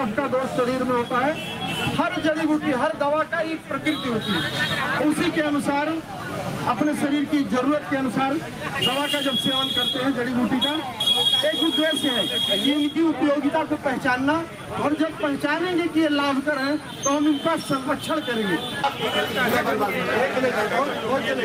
कफ का दौर शरीर में होता है हर जड़ी बूटी हर दवा का एक प्रकृति होती है उसी के अनुसार अपने शरीर की जरूरत के अनुसार दवा का जब सेवन करते हैं जड़ी बूटी का एक उद्देश्य है कि इनकी उपयोगिता को पहचानना और जब पहचानेंगे कि ये लाभकर है तो हम इनका संरक्षण करेंगे